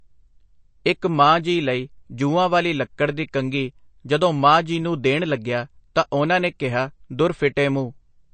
ਇੱਕ ਮਾਂ ਜੀ ਲਈ ਜੂੰਆਂ ਵਾਲੀ ਲੱਕੜ ਦੀ ਕੰਘੀ ਜਦੋਂ ਮਾਂ ਜੀ ਨੂੰ ਦੇਣ ਲੱਗਿਆ ਤਾਂ ਉਨ੍ਹਾਂ ਨੇ ਕਿਹਾ, ਦੁਰ ਫਿੱਟੇ ਮੂੰਹ.